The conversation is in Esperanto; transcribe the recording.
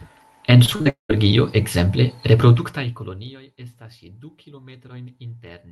En Suda Georgio, ekzemple, reproduktaj kolonioj estas je du kilometrojn interne.